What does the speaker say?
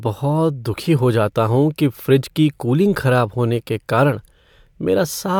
बहुत दुखी हो जाता हूँ कि फ़्रिज की कूलिंग खराब होने के कारण मेरा सारा